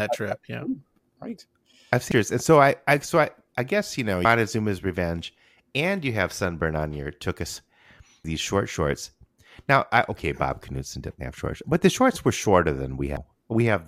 that trip. Yeah, right. I've seen pictures, and so I, I so I, I guess you know, you Montezuma's revenge, and you have sunburn on your tukas these short shorts. Now, I, okay, Bob Knudsen didn't have shorts, but the shorts were shorter than we have now. We have